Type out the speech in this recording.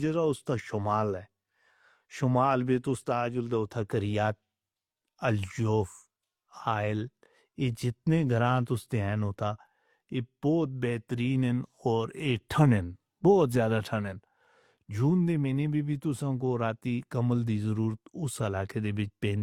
جگہ اینہہ دا شمال ہے۔ شمال وی تاں اینہہ دا عجلدہ، اوہاں کریات، الجوف، حائل، ایہہ جتنے گرانٹ اینہہ دے ہیں، ایہہ بہت بہترین ہیں تے بہت زیادہ تھنڈ ہیں۔ جون دے مینے وی تمہیں راتھی کمبل دی ضرورت اس علاقے دے بچے پین